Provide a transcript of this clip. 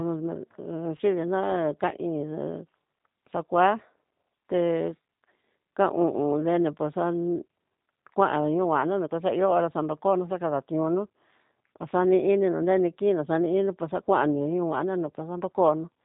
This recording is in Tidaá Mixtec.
xhidena kain xakuan te'e ka o'on, dene poxon kuan, yunguana naxanaihó naxanrokono, xakadationo oxani ininó renikininó oxani ininró paxakuani nrunguana no kuaxanu kono